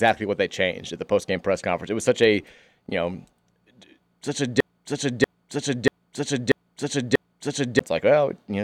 exactly what they changed at the post game press conference. It was such a you know such a it's like, well, you